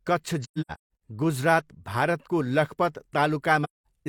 कच्छ जिल्ला, गुजरात, भारतको लखपत तालुकामा